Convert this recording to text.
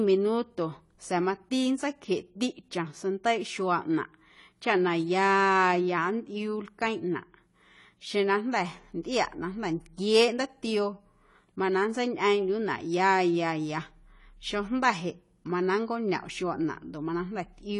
minuto sa̱a̱ mati nntseicjeꞌtiꞌ chom seindeiiꞌ xuaaꞌnaⁿꞌ chaꞌ na ya ya nntꞌiuu lqueeⁿꞌnaⁿꞌ xeⁿ na ntꞌiaꞌ na jnda̱ nntquieeꞌ ndaatioo mana nntseiñꞌeeⁿꞌndyunaꞌ ya ya xeⁿjnda̱ jeꞌ mana nncoñomꞌ xuaaꞌnaⁿꞌ ndoꞌ mana jnda̱ tꞌiuu